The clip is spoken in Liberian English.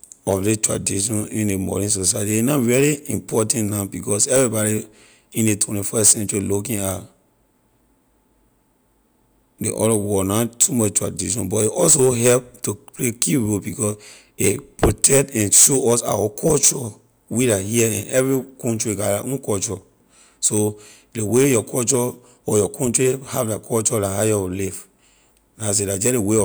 of ley tradition in ley modern society a na really important na because everybody in ley twenty- first century looking at ley other world na too much tradition but a also help to play key role because a protect and and show us our culture we la here and every country get la own culture so ley way culture or your country have la culture la how your way live that’s a la jeh ley way